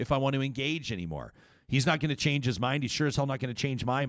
if I want to engage anymore. He's not going to change his mind. He's sure as hell not going to change my